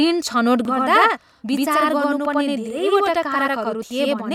ऋण छनोट गर्दा विचार गर्नुपर्ने धेरैवटा कारकहरू थिए भन्ने